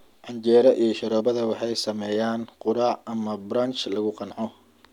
Canjeero iyo sharoobada waxay sameeyaan quraac ama brunch lagu qanco.